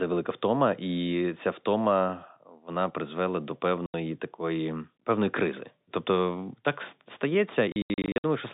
це велика втома, і ця втома вона призвела до певної такої певної кризи. Тобто так стається, і я думаю, що